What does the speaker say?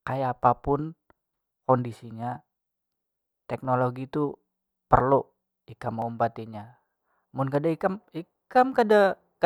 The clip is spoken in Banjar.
kayapapun kondisinya teknologi tu perlu ikam maumpatinya, mun kada ikam, ikam kada